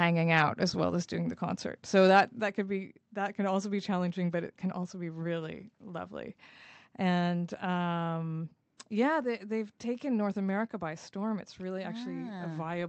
hanging out as well as doing the concert. So that that could be that can also be challenging, but it can also be really lovely, and. Um, yeah, they, they've taken North America by storm. It's really actually ah. a